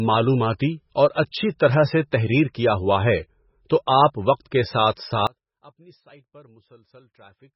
معلوماتی، اور اچھی طرح سے تحریر کیا ہوا ہے، تو آپ وقت کے ساتھ ساتھ